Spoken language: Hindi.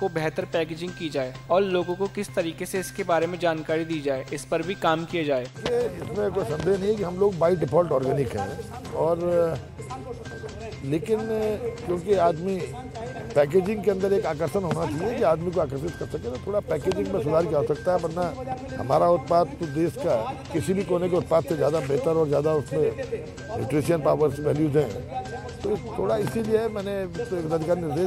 को बेहतर पैकेजिंग की जाए और लोगो को किस तरीके ऐसी इसके बारे बारे में जानकारी दी जाए इस पर भी काम किया जाए इसमें कोई संदेह नहीं है कि हम लोग बाई डिफ़ॉल्ट ऑर्गेनिक हैं और लेकिन क्योंकि आदमी पैकेजिंग के अंदर एक आकर्षण होना चाहिए कि आदमी को आकर्षित कर सके तो थोड़ा पैकेजिंग में सुधार की आवश्यकता है वरना हमारा उत्पाद तो देश का किसी भी कोने के उत्पाद से ज़्यादा बेहतर और ज़्यादा उसमें न्यूट्रिशन पावर्स वैल्यूज हैं तो थोड़ा इसीलिए मैंने तो एक अधिकारी निर्देश